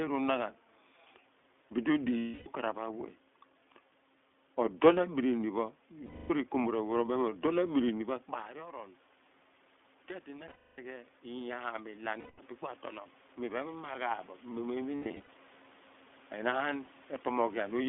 unaghan bidi odighi bukaraph awe̱a adol abrini ikumorawe robeen ghan ma doul abrinipho ekpari orool kedina sighe inyaam a kua to loo̱m iphen mia ghap bo me minean enaan epo moghian oye